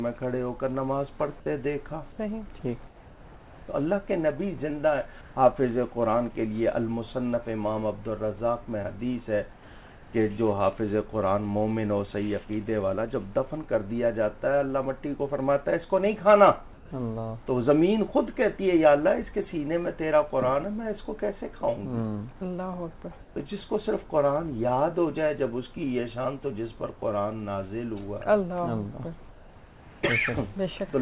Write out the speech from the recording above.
में खड़े होकर नमाज पढ़ते देखा सही ठीक तो अल्लाह के नबी ज़िंदा हाफिज़ कुरान के लिए अलमुसन्फ़ इमाम अब्दुलरजाक में हदीस है कि जो हाफिज़ कुरान मोमिन और सही अकीदे वाला जब दफन कर दिया जाता है अल्लाह मट्टी को फरमाता है इसको नहीं खाना तो ज़मीन खुद कहती है या अल्लाह इसके सीने में तेरा कुरान है मैं इसको कैसे खाऊंगी हम्म। तो जिसको सिर्फ कुरान याद हो जाए जब उसकी ये शान तो जिस पर कुरान नाजिल हुआ अल्लाह तो